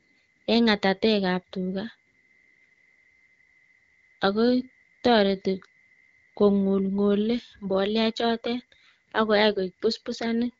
eng ng'atatek ab tuga ako toreti ngong'olng'ole mbolea koek busbussanik